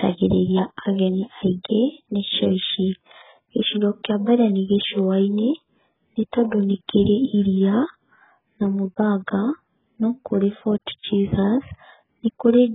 cigucagĩrĩa ageni aingĩ Kenya nĩcio ici: gĩcigo kĩa mbere nĩ gĩcũa-inĩ, nĩ tondũ nĩ kĩrĩ iria na mũthanga, no kũrĩ Fort Jesus, nĩ kũrĩ